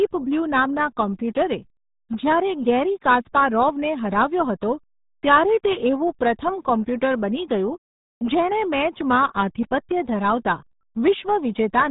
deep blue નામના કોમ્પ્યુટરે જ્યારે ગેરી કાસ્પારોવને હરાવ્યો હતો ત્યારે તે એવું પ્રથમ કોમ્પ્યુટર બની ગયું જેણે મેચમાં આધિપત્ય ધરાવતા વિશ્વ વિજેતાને